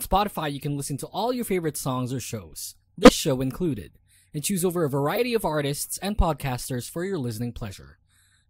Spotify, you can listen to all your favorite songs or shows, this show included, and choose over a variety of artists and podcasters for your listening pleasure.